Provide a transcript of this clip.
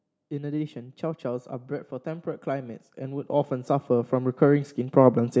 in addition Chow Chows are bred for temperate climates and would often suffer from recurring skin problems in